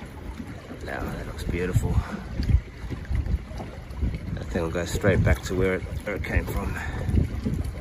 Now that looks beautiful. That thing will go straight back to where it where it came from.